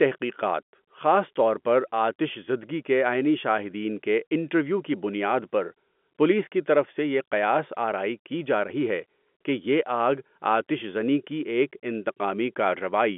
تحقیقات، خاص طور پر آتش زدگی کے عینی شاہدین کے انٹرویو کی بنیاد پر، پولیس کی طرف سے یہ قیاس آرائی کی جا رہی ہے کہ یہ آگ آتش زنی کی ایک انتقامی کارروائی